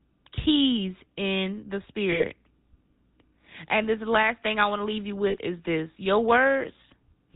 keys in the spirit. And this last thing I want to leave you with is this your words,